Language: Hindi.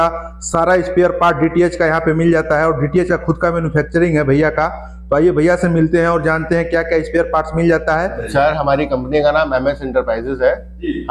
का सारा स्पेयर पार्ट डीटीएच का यहाँ पे मिल जाता है और डीटीएच का खुद का मैन्युफैक्चरिंग है भैया का तो आइए भैया से मिलते हैं और जानते हैं क्या क्या स्पेयर पार्ट मिल जाता है सर हमारी कंपनी का नाम एम एस इंटरप्राइजेस है